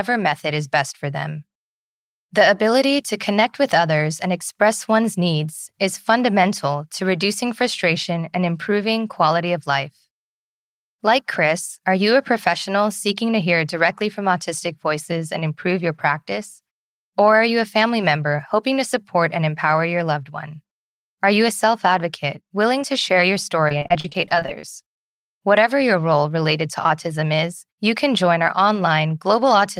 method is best for them. The ability to connect with others and express one's needs is fundamental to reducing frustration and improving quality of life. Like Chris, are you a professional seeking to hear directly from autistic voices and improve your practice? Or are you a family member hoping to support and empower your loved one? Are you a self advocate, willing to share your story and educate others? Whatever your role related to autism is, you can join our online Global Autism